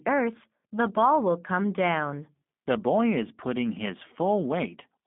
earth, the ball will come down. The boy is putting his full weight